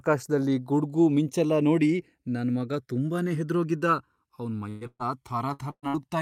ಆಕಾಶ್ದಲ್ಲಿ ಗುಡ್ಗು, ಮಿಂಚೆಲ್ಲ ನೋಡಿ ನನ್ ಮಗ ತುಂಬಾನೇ ಹೆದ್ರೋಗಿದ್ದ, ಅವ್ನ್ ಮೈಯೆಲ್ಲ ಥರಥರ ನಡುಗ್ತಾ